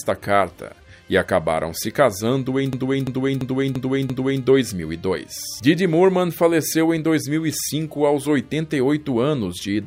esta carta e acabaram se casando em 2002. Didi Moorman faleceu em 2005 aos 88 anos de